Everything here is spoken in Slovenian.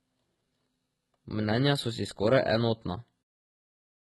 Mnenja so si skoraj enotna.